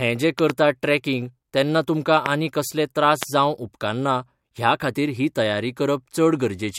हें जें करता ट्रॅकींग तेन्ना तुमकां आनी कसले त्रास जावं उपकान्ना, त्या खातीर ही तयारी करप चड गरजेची.